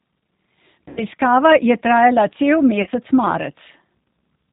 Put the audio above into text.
Preiskava je trajala cel mesec marec.